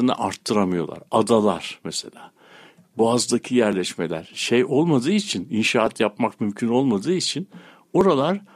arttıramıyorlar. Adalar mesela. Boğaz'daki yerleşmeler şey olmadığı için inşaat yapmak mümkün olmadığı için oralar